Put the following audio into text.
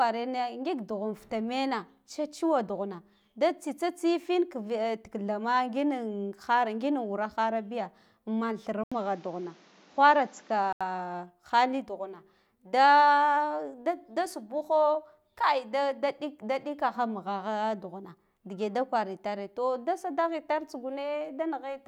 kwarine ngig dughe an futa me? Na tsetsuwa dughuna dan tysitsa tsiifin kivil, ah tikithana ngin har ngin wura harabiya amme an thir mugha dughuna whara tsika hali dughuwa na daa dd da subuho kai da dd da dikaha mugha ha dughuna ndige da kwara itare to da gadah itar tsugune da nigha itar